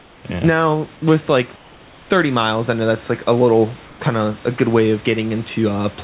yeah. Now with like 30 miles, I know that's like a little kind of a good way of getting into uh,